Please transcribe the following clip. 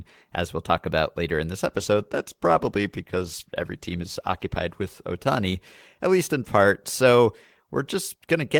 as we'll talk about later in this episode, that's probably because every team is occupied with Otani, at least in part. So we're just going to get